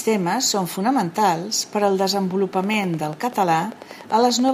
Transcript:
sistemes són fonamentals per al desenvolupament del català a les